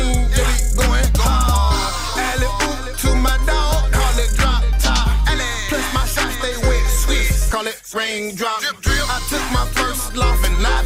call it raindrop. I took my first loss and I've